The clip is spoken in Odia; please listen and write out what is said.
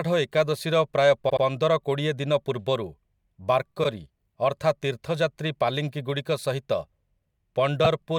ଏକାଦଶୀର ପ୍ରାୟ ପନ୍ଦର କୋଡ଼ିଏ ଦିନ ପୂର୍ବରୁ ବାର୍କରୀ ଅର୍ଥାତ୍ ତୀର୍ଥଯାତ୍ରୀ ପାଲିଙ୍କିଗୁଡ଼ିକ ସହିତ ପଣ୍ଡର୍‌ପୁର୍